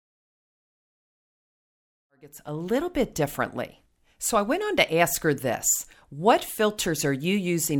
vary, so I asked her to look at her targets a little bit differently. So I went on to ask her this What filters are you using